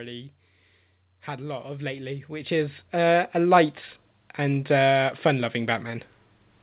really had a lot of lately, which is uh, a light and uh, fun-loving Batman.